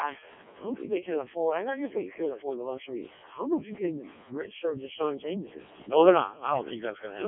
I, I don't think they can afford, and I guess they could afford the luxury. I don't know if you can redshirt D'Shawn Jamison. No, they're not. I don't think that's going to happen.